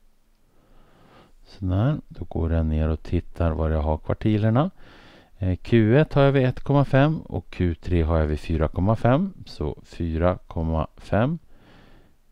Sådär. Då går jag ner och tittar var jag har kvartilerna. Eh, Q1 har jag vid 1,5 och Q3 har jag vid 4,5. Så 4,5